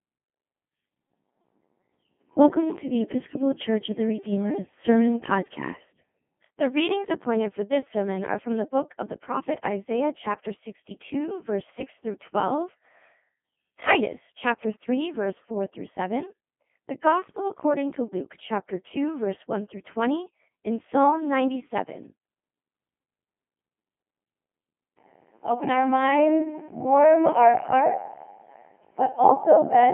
Welcome to the Episcopal Church of the Redeemer's Sermon Podcast. The readings appointed for this sermon are from the book of the prophet Isaiah, chapter 62, verse 6 through 12, Titus, chapter 3, verse 4 through 7, the Gospel according to Luke, chapter 2, verse 1 through 20, and Psalm 97. Open our minds, warm our hearts, but also bend